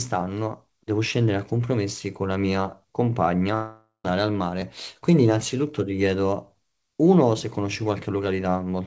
quest'anno devo scendere a compromessi con la mia compagna andare al mare. Quindi innanzitutto ti chiedo, uno, se conosci qualche località molto